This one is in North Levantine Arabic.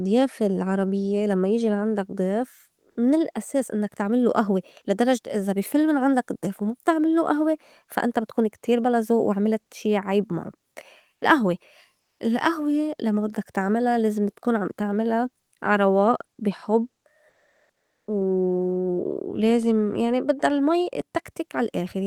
الضيافة العربيّة لمّا يجي لا عندك ضيف من الأساس إنّك تعملوا قهوة لا درجة إذا بي فل من عندك الضّيف وما بتعملّو قهوة فا انت بتكون كتير بلا زوق وعملت شي عيب معه. القهوة- القهوة لمّا بدّك تعملا لازم تكون عم تعملا عا رواق، بي حُب، و لازم يعني بدّا المي اتكتك عال آخر.